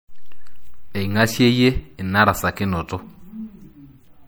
Eingasieyie ina rasakinoto.